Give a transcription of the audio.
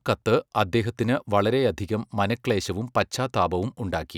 കത്ത് അദ്ദേഹത്തിന് വളരെയധികം മനക്ലേശവും പശ്ചാത്താപവും ഉണ്ടാക്കി.